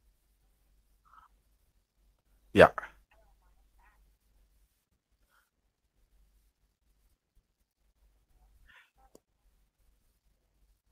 yeah,